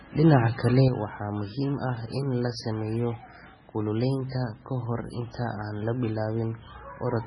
Dhinaca kale, waxaa muhiim ah in la sameeyo kululaynta kahor inta aan la bilaabin